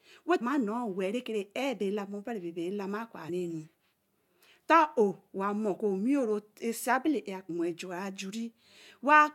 weto dana nor weh reke re a r bai lana koo obari namu te ó wa mor owinyo re ke si abela re juri weh